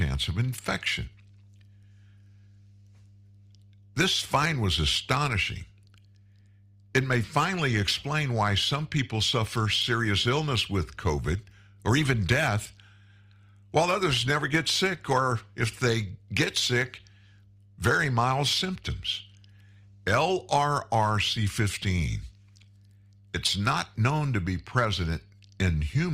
chance of infection. This find was astonishing. It may finally explain why some people suffer serious illness with COVID or even death, while others never get sick, or if they get sick, very mild symptoms. LRRC15. It's not known to be present in